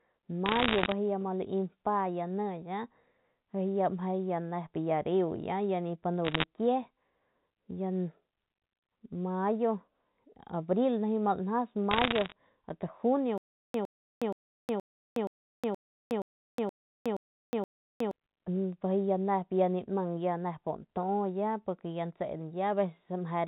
mayo bijiy ya laui mpa bijiy ya nep ya reu ya nip nu mikie bijiy ya nep reu bijiy ya ni nep mang ntu porque ya ntsen ya